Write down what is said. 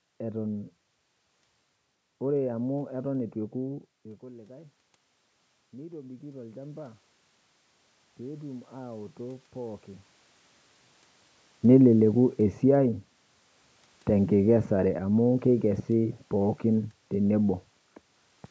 eton, ore amu eton etu eoku ilkulikae neitobiki tolchamba peetum aoto pooki. Neleleku esiai tenkikesare amu keikesi pookin tenebo.